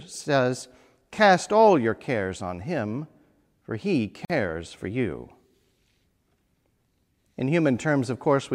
says, Cast all your cares on him for He cares for you. In human terms, of course,